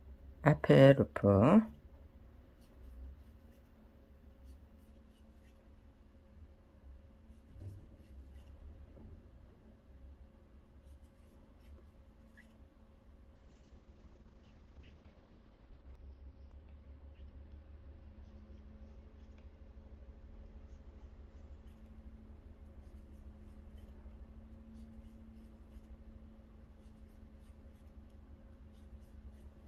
앞에 루프